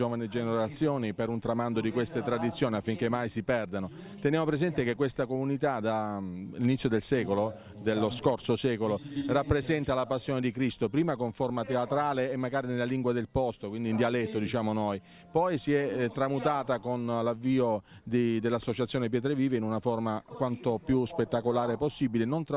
giovani generazioni per un tramando di queste tradizioni affinché mai si perdano. Teniamo presente che questa comunità dall'inizio mm, del secolo, dello scorso secolo, rappresenta la passione di Cristo, prima con forma teatrale e magari nella lingua del posto, quindi in dialetto diciamo noi, poi si è eh, tramutata con l'avvio dell'associazione Pietre Vive in una forma quanto più spettacolare possibile, non